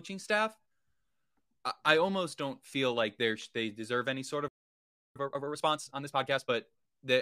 staff I almost don't feel like they they deserve any sort of a, of a response on this podcast, but